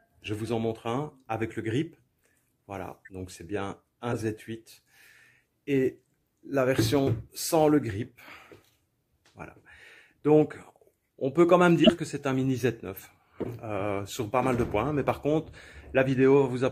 je vous en montre un avec le grip. Voilà, donc c'est bien un Z8. Et la version sans le grip. Voilà. Donc, on peut quand même dire que c'est un mini Z9. Euh, sur pas mal de points, mais par contre, la vidéo va vous